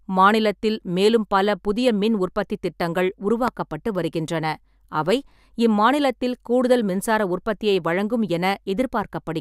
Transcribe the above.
மாநிலத்தில் மேலும் பல புதிய மின் உற்பத்தித் திட்டங்கள் உருவாக்கப்பட்டு வருகின்றன, அவை இம்மாநிலத்தில் கூடுதல் மின்சார உற்பத்தியை வழங்கும் என எதிர்பார்க்கப்படுகிறது.